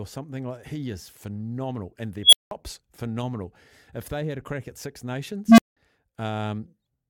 or something like. He is phenomenal, and their props phenomenal. If they had a crack at Six Nations, um,